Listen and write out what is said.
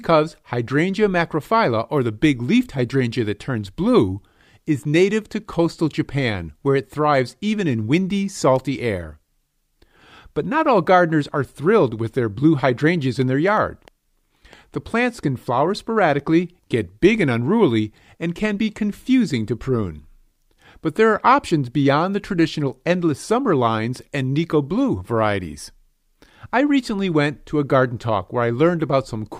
because Hydrangea macrophylla, or the big leafed hydrangea that turns blue, is native to coastal Japan, where it thrives even in windy, salty air. But not all gardeners are thrilled with their blue hydrangeas in their yard. The plants can flower sporadically, get big and unruly, and can be confusing to prune but there are options beyond the traditional endless summer lines and Nikko Blue varieties. I recently went to a garden talk where I learned about some